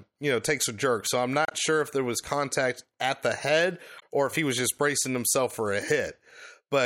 you know takes a jerk. So I'm not sure if there was contact at the head or if he was just bracing himself for a hit. But